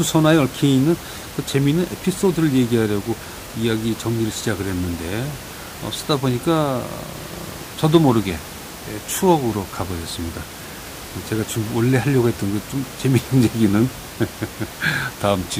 수선화에 얽혀 있는 그 재미있는 에피소드를 얘기하려고 이야기 정리를 시작을 했는데 어, 쓰다 보니까 저도 모르게 예, 추억으로 가버렸습니다. 그 제가 지금 원래 하려고 했던 그 좀 재미있는 얘기는 다음